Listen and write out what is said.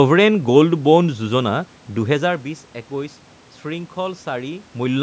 চভৰেন gold bond যোজনা ২০২০-২১ শৃংখল IV মূল্য